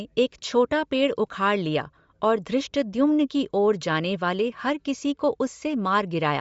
एक छोटा पेड़ उखाड़ लिया और धृष्टद्युम्न की ओर जाने वाले हर किसी को उससे मार गिराया।